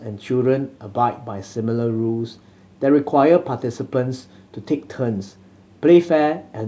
and children abide by similar rules that require participants to take turns play fair and